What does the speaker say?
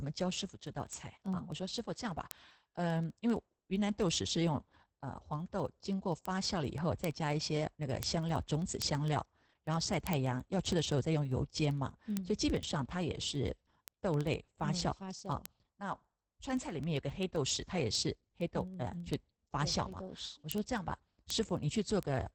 么教师傅这道菜啊？”我说：“师傅，这样吧，嗯，因为云南豆豉是用呃黄豆经过发酵了以后，再加一些那个香料、种子香料，然后晒太阳，要吃的时候再用油煎嘛，所以基本上它也是豆类发酵。发酵。那川菜里面有个黑豆豉，它也是黑豆哎去发酵嘛。我说这样吧。”师傅，你去做个